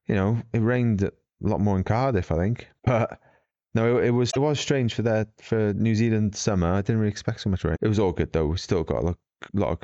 you know, it rained a lot more in Cardiff, I think. But no, it, was was strange for that for New Zealand summer. I didn't really expect so much rain, it was all good though. We still got a lot, lot of